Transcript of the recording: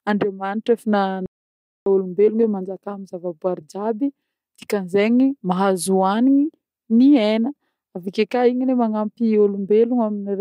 Andiamanitra efa nam-nametraka olombelogno hoe manjakà amin'ny zava-boary jiaby dikan'zegny mahazo hoanigny ny hena, avy ake igny koa igny ne magnampy olombelogno amina